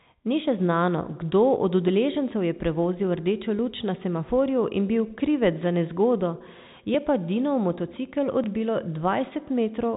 Ni še znano, kdo od udeležencev je prevozil rdečo luč na semaforju in bil krivec za nezgodo, je pa Dinov motocikel odbilo dvajset metrov